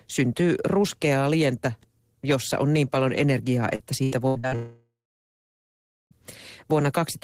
syntyy ruskeaa lientä, jossa on niin paljon energiaa, että siitä voidaan Vuonna